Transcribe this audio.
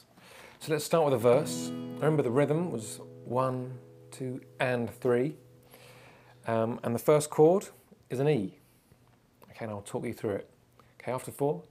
So let's start with a verse. Remember the rhythm was one, two and three. Um, and the first chord is an E. Okay, and I'll talk you through it. Okay, after four,